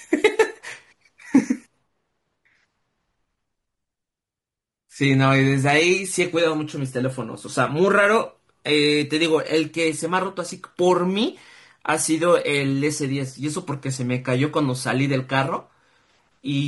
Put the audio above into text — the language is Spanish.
Sí, no, y desde ahí sí he cuidado mucho mis teléfonos. O sea, muy raro. eh, te digo, el que se me ha roto así por mí ha sido el S10. Y eso porque se me cayó cuando salí del carro y